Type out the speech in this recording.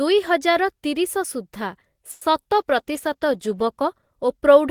ଦୁଇହଜାର ତିରିଶ ସୁଦ୍ଧା ଶତପ୍ରତିଶତ ଯୁବକ ଓ